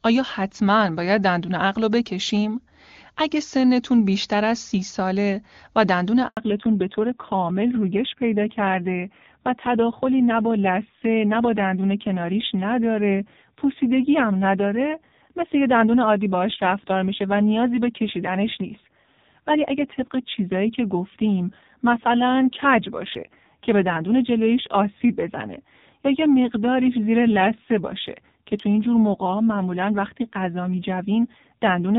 آیا حتما باید دندون عقل رو بکشیم اگه سنتون بیشتر از سی ساله و دندون عقلتون به طور کامل رویش پیدا کرده و تداخلی نه با لسه نه با دندون کناریش نداره پوسیدگی هم نداره مثل یه دندون عادی باش رفتار میشه و نیازی به کشیدنش نیست ولی اگه طبق چیزایی که گفتیم مثلا کج باشه که به دندون جلویش آسیب بزنه یا یه مقداریش زیر لسه باشه که تو این جور موقع معمولا وقتی غذا جوین دندون